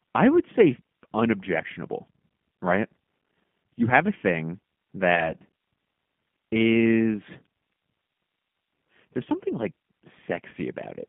I would say, unobjectionable, right? You have a thing that is there's something like sexy about it,